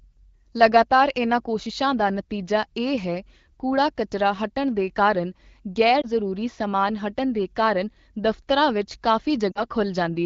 ਲਗਾਤਾਰ ਇਨ੍ਹਾਂ ਕੋਸ਼ਿਸ਼ਾਂ ਦਾ ਨਤੀਜਾ ਇਹ ਹੈ ਕੂੜਾ ਕਚਰਾ ਹਟਣ ਦੇ ਕਾਰਨ ਗ਼ੈਰ ਜ਼ਰੂਰੀ ਸਮਾਨ ਹਟਣ ਦੇ ਕਾਰਨ ਦਫਤਰਾਂ ਵਿੱਚ ਕਾਫੀ ਜਗ੍ਹਾ ਖੁੱਲ੍ਹ ਜਾਂਦੀ